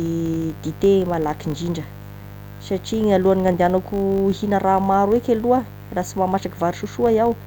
dité malaky indrindra, satria gn'alohan'ny handeanako higna raha maro eky aloha raha sy mahamasaky vary sososa aho,